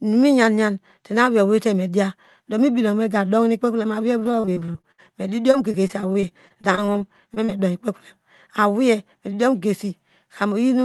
inumiya yan mediya aweivro aweivro medidiom gegesi kamu oyino